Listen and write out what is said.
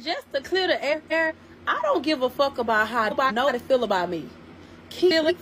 just to clear the air, I don't give a fuck about how nobody feel about me. Keep feeling